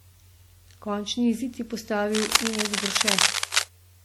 Končni izid je postavil Enes Gorše.